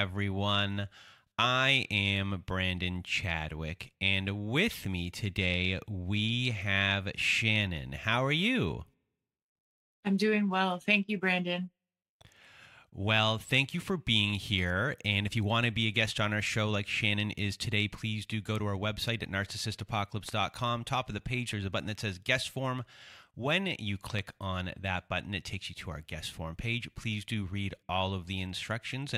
everyone. I am Brandon Chadwick, and with me today we have Shannon. How are you? I'm doing well. Thank you, Brandon. Well, thank you for being here. And if you want to be a guest on our show like Shannon is today, please do go to our website at narcissistapocalypse.com. Top of the page, there's a button that says guest form. When you click on that button, it takes you to our guest form page. Please do read all of the instructions and